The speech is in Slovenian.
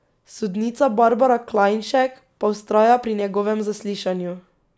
Sodnica Barbara Klajnšek pa vztraja pri njegovem zaslišanju.